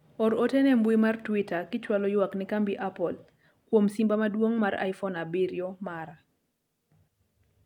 or ote ne mbui mar twita kichwalo ywak ne kambi apple kuom simba maduong' mar ifon abiriro mara